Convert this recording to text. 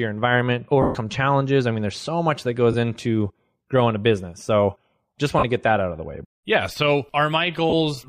your environment, overcome challenges. I mean, there's so much that goes into growing a business. So just want to get that out of the way. Yeah. So are my goals